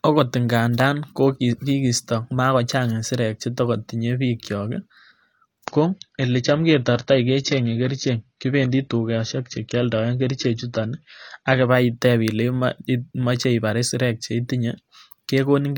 Okot ingandan kikisto makochang isirek chetokotinye bikyok kii ko olecham ketortoi kechenge kerichek kipendii tukoshek chekioldoen kerichek chuton nii ak ibaiteb ile imoche ibar isirek cheitinye kekonin